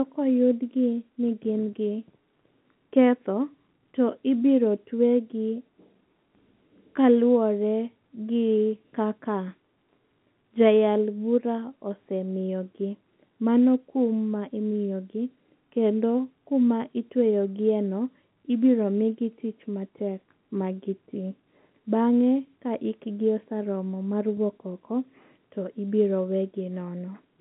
koyudgi ni gin gi ketho to ibiro twe gi kaluwore gi kaka jayal bura osemiyo gi. Mano kum ma imiyo gi kendo kuma itweyo gie no ibiro migi tich matek ma gitimo. Bang'e ka hikgi oseromo mar wuok oko to ibiro wegi nono.